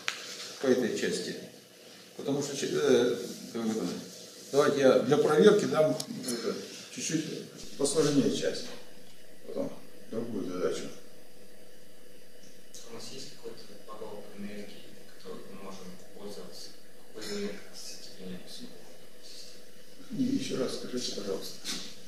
по этой части? Потому что, э, давайте я для проверки дам э, чуть-чуть посложнее часть другую задачу. У нас есть какой-то поток энергии, который мы можем пользоваться? Какой элемент И еще раз скажите, пожалуйста.